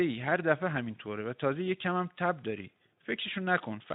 ای هر دفعه همینطوره و تازه یکم هم تب داری فکرشون نکن فردا